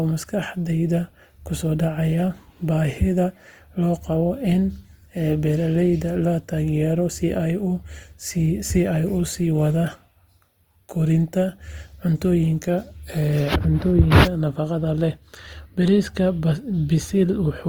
maskaxdayda kusoo dhacaya baahida loo qabo in beeraleyda la taageero si ay u sii wadaan korinta cuntooyinka nafaqada leh. Bariiska bisil wuxuu